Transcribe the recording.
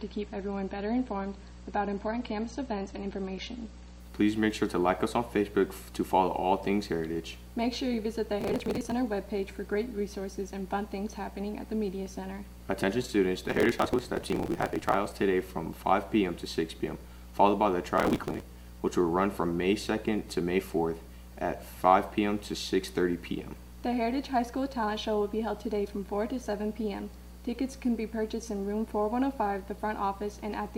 to keep everyone better informed about important campus events and information. Please make sure to like us on Facebook to follow all things Heritage. Make sure you visit the Heritage Media Center webpage for great resources and fun things happening at the Media Center. Attention students, the Heritage High School staff team will have a trials today from 5 p.m. to 6 p.m., followed by the Trial Week Clinic, which will run from May 2nd to May 4th at 5 p.m. to 6.30 p.m. The Heritage High School Talent Show will be held today from 4 to 7 p.m. Tickets can be purchased in room 4105, the front office, and at the